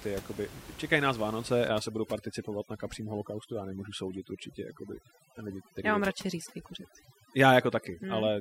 jakoby. Čekají nás Vánoce, já se budu participovat na kapřím holokaustu, já nemůžu soudit určitě, jakoby, lidi, který... Já mám jako... radši řízky kuřec. Já jako taky, mm. ale...